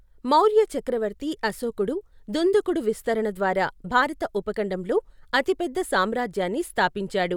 మౌర్య చక్రవర్తి అశోకుడు దుందుడుకు విస్తరణ ద్వారా భారత ఉపఖండంలో అతిపెద్ద సామ్రాజ్యాన్ని స్థాపించాడు.